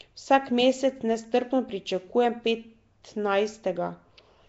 Vsak mesec nestrpno pričakujem petnajstega.